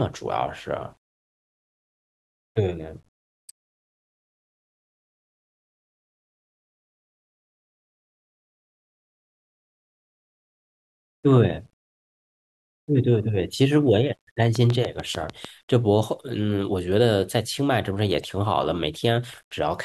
嘛，主要是。对，对，对对对，其实我也是担心这个事儿。这不后，嗯，我觉得在清迈这不是也挺好的，每天只要